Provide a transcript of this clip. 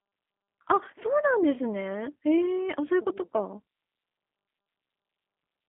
あ、そうなんですね。へえ、あ、そういうことか。